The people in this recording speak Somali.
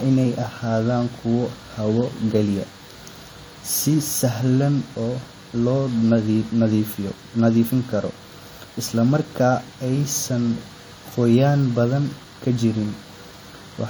inay ahaadaan kuwo hawada galiya, si sahlan loo nadiifin karo, islamarkaana aysan qoyaan badani ka jirin.